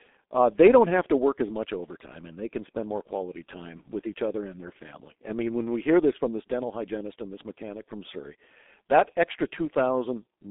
Uh, they don't have to work as much overtime and they can spend more quality time with each other and their family. I mean, when we hear this from this dental hygienist and this mechanic from Surrey, that extra 2000